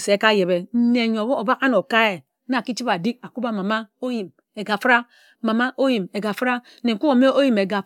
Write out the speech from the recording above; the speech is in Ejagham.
se oka yebe nne ńyor abak ānor okae na aki chibe adik akuba mama oyim ekafra mama oyim ekafra nne-nkui óme óyim ekafra